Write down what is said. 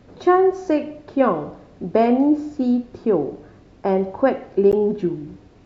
Chan Sek Keong Benny Se Teo and Kwek Leng Joo